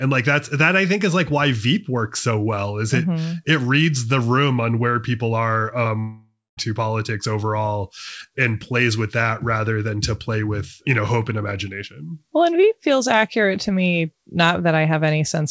and like that's that i think is like why veep works so well is it mm-hmm. it reads the room on where people are um to politics overall and plays with that rather than to play with you know hope and imagination well and veep feels accurate to me not that i have any sense